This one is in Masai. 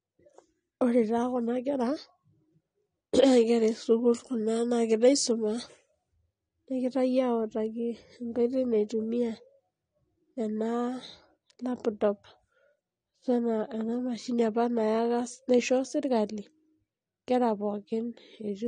Ore taa kuna kera naa nkera esukuul kunaa naisuma. Ewutakitai enkoitoi naaim tena mashini apa nayaka serkali